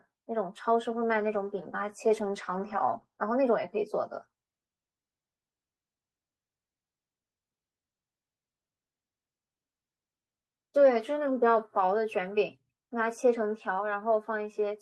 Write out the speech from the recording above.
那种超市会卖那种饼，把它切成长条，然后那种也可以做的。对，就是那种比较薄的卷饼，把它切成条，然后放一些